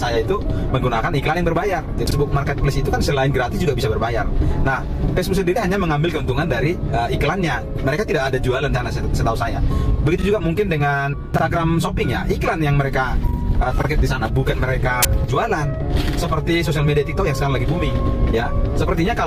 saya itu menggunakan iklan yang berbayar jadi Facebook Marketplace itu kan selain gratis juga bisa berbayar nah Facebook sendiri hanya mengambil keuntungan dari uh, iklannya mereka tidak ada jualan di sana setahu saya begitu juga mungkin dengan Instagram Shopping ya iklan yang mereka uh, target di sana bukan mereka jualan seperti sosial media TikTok yang sekarang lagi booming ya sepertinya kalau